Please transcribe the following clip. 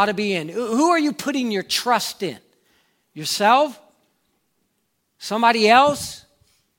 to be in. Who are you putting your trust in? Yourself? Somebody else?